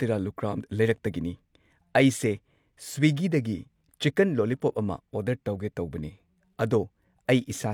ꯇꯦꯔꯥ ꯂꯨꯀ꯭ꯔꯥꯝ ꯂꯩꯔꯛꯇꯒꯤꯅꯤ ꯑꯩꯁꯦ ꯁ꯭ꯋꯤꯒꯤ ꯗꯒꯤ ꯆꯤꯀꯟ ꯂꯣꯂꯤꯄꯣꯞ ꯑꯃ ꯑꯣꯔꯗꯔ ꯇꯧꯒꯦ ꯇꯧꯕꯅꯦ ꯑꯗꯣ ꯑꯩ